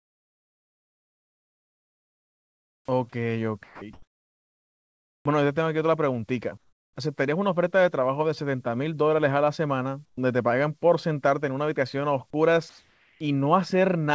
Ok, ok. Bueno, yo te tengo aquí otra preguntita. ¿Aceptarías una oferta de trabajo de 70 mil dólares a la semana, donde te pagan por sentarte en una habitación a oscuras y no hacer